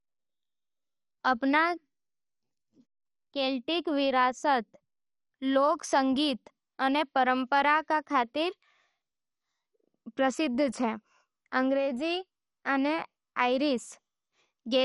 अपन Celtic विरासत, लोक संगीत अने परंपरावां का खातिर प्रदीध छे। अंग्रेजी अने आयरिश